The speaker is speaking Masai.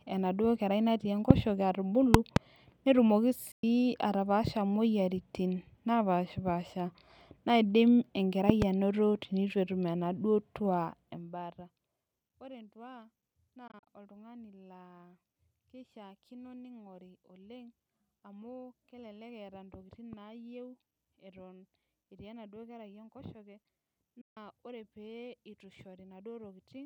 enaduo kerai natii enkoshoke atubulu netumoki sii atapaasha imoyiaritin napashi paasha naidim enkerai anoto tenitu etum enaduo tua embaata ore entua naa oltung'ani laa keishiakino ning'ori ooleng amu kelelek eeta intokitin naayieu eton etii enaduo kerai enkoshoke naa ore pee itu ishori inaduo tokiting